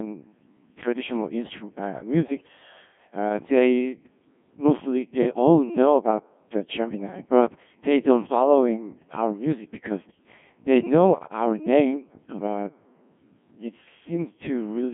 traditional instrument uh, music, uh, they mostly they all know about the jambinai, but they don't following our music because they know our name, okay. but it seems to really